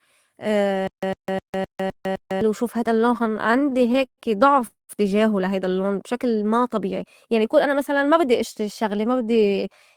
وشوف هيدا اللّون عندي هيك ضعُف تِجاهو لا هيدا اللّون بشكل ما طبيعي يعني يكون أنا مسلاً ما بدّي إشتري الشّغلة ما بدّي